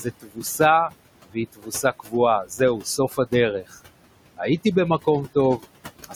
תבוסה והיא תבוסה קבועה, זהו, סוף הדרך. הייתי במקום טוב,